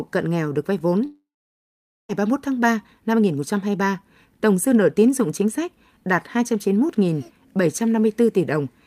cận nghèo được vay vốn. ngày 31 tháng 3 năm 2023, tổng dư nợ tín dụng chính sách đạt 291.754 tỷ đồng,